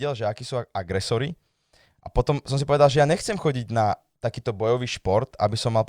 že akí sú agresori. A potom som si povedal, že ja nechcem chodiť na takýto bojový šport, aby som mal